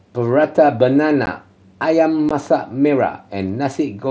Prata Banana Ayam Masak Merah and Nasi